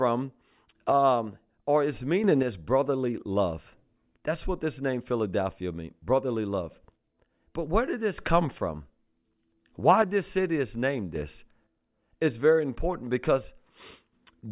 from, um, or its meaning is brotherly love. That's what this name Philadelphia means, brotherly love. But where did this come from? Why this city is named this? It's very important because